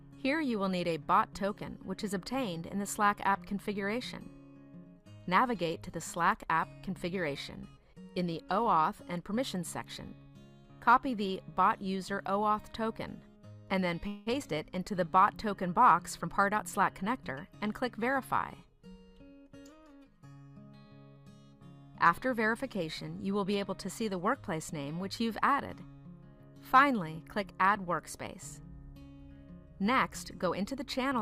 Here you will need a bot token, which is obtained in the Slack app configuration. Navigate to the Slack app configuration in the OAuth and permissions section. Copy the bot user OAuth token and then paste it into the bot token box from Slack connector and click verify. After verification, you will be able to see the workplace name which you've added. Finally, click Add Workspace. Next, go into the Channels